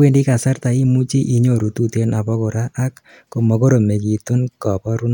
angwendi kasarta imuchi inyoru tuten abakora ak komakoromekitun kaborunoik